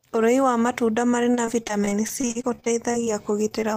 Ũrĩĩ wa matũnda marĩ na vĩtamenĩ c gũteĩthagĩa kũgĩtĩra